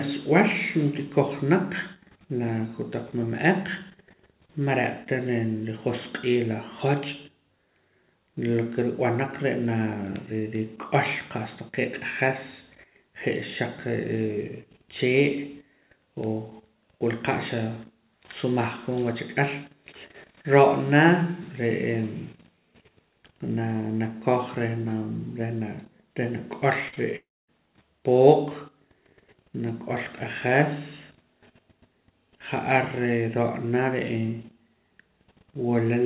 meesb'al nrikoj naq la kotaq mama'aq mare'ta ren rijosq'ii la joch' lo ke rib'an naq re' naa re' re' rik'ol qa's taqee' q'ajas je' xaq chee' oo wul qa' xaa sumaj koon wachak'al ro'na re'e naa nakoj reh naa reh na reh nak'ol re' pooq nak'ol q'ajas ja'ar re' ro'na re'ee wula